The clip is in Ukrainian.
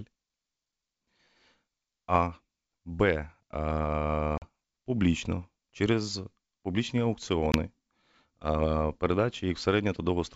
а Б. Публічно через публічні аукціони, передача їх в середньо та